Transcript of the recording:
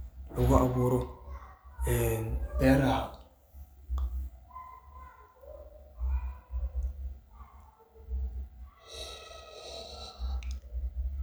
laguabuuro beeraha.